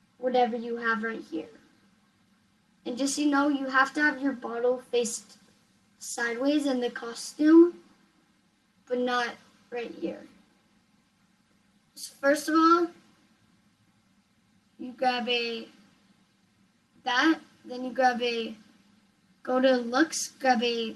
whatever you have right here. And just so you know, you have to have your bottle faced sideways in the costume but not right here. So first of all, you grab a that, then you grab a go to looks, grab a